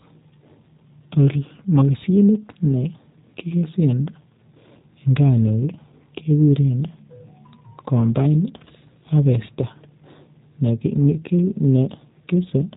Moshinit nekikesen inganuk keguren combine harvester kit ne kese